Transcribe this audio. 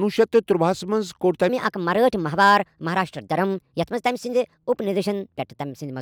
کُنوُہ شیٚتھ ترۄَہس منز كو٘ڈ تمہِ اكھ مرٲٹھہِ ماہوار مہاراشٹر دھرم یتھ منز تمہِ سٕندِ اٗپ نِشدن پیٹھ تمہِ سٕندِ